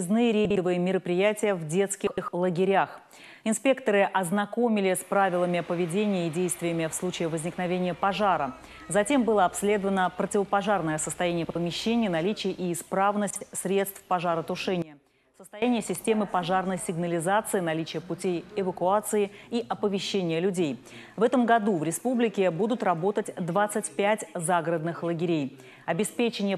выездные рейдовые мероприятия в детских лагерях. Инспекторы ознакомили с правилами поведения и действиями в случае возникновения пожара. Затем было обследовано противопожарное состояние помещений, наличие и исправность средств пожаротушения, состояние системы пожарной сигнализации, наличие путей эвакуации и оповещения людей. В этом году в республике будут работать 25 загородных лагерей. Обеспечение